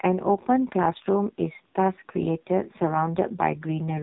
an open classroom is thus created surrounded by greenery